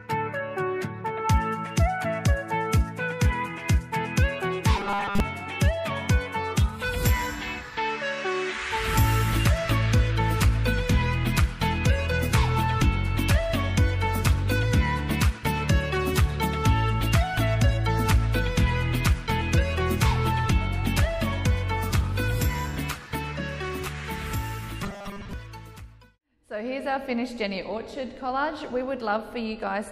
So here's our finished Jenny Orchard collage. We would love for you guys